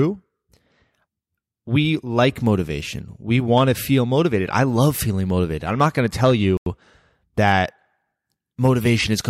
we like motivation. We want to feel motivated. I love feeling motivated. I'm not going to tell you that motivation is